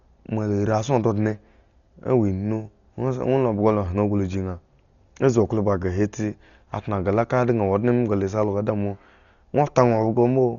moa la rii zo dnadne awo inu ŋwo si ŋwo la bhga a han aglu ji nha a ba zi klobaghre he tsi a tnogah la ka adaŋ wo ondne me nha ha si algo dimoa ŋwo ta nha obhgo mbo